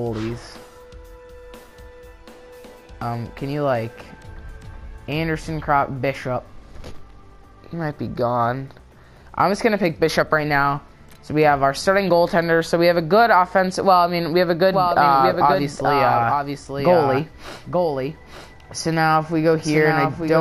goalies? Um, can you like... Anderson, Crop, Bishop. He might be gone. I'm just going to pick Bishop right now. So we have our starting goaltender. So we have a good offense. Well, I mean, we have a good, uh, obviously, uh, goalie. So now if we go here and I don't,